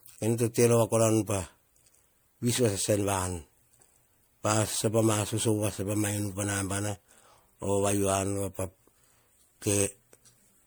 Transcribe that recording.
Te rova kora nu pa vis vasas en vanu. Vasasa vasosovo vasasa pa ma inu pa nabana, vava u an,